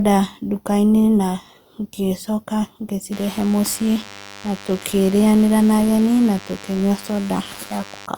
nduka-inĩ na ngĩcoka ngĩcirehe mũciĩ, na tũkĩrĩanĩra na ageni na tũkĩnyua conda ya